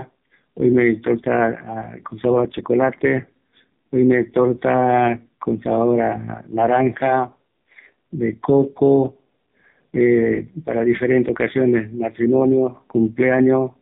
pegua, torta de chocolate, helada, de naranja, de coco, relleno diveva, de manzana, de piña. De